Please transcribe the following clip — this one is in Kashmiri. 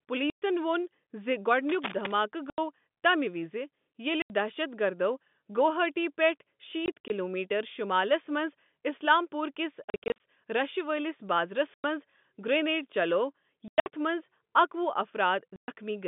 پولیسَن وون زِ گۄڈٕنیُوک دھماکہٕ گوٚو تَمہِ وِزِ ییٚلہِ دہشت گردَو گوہاٹی پٮ۪ٹھٕہ شیت کلومیٹر شُمالَس منٛز اسلام پوٗرٕ کِس أکِس رشہٕ وٲلِس بازرَس منٛز گرینیڈ چلوو یَتھ منٛز اکوُہ افراد زخمی